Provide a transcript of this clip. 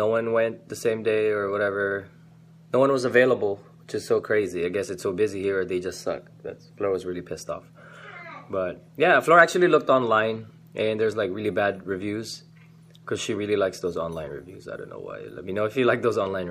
one went the same day or whatever. No one was available just so crazy. I guess it's so busy here, they just suck. That's Flora was really pissed off. But yeah, Flora actually looked online, and there's like really bad reviews, because she really likes those online reviews. I don't know why. Let me know if you like those online